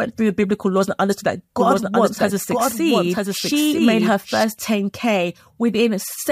went through the biblical laws and understood that God wants her to succeed, she made her first 10K within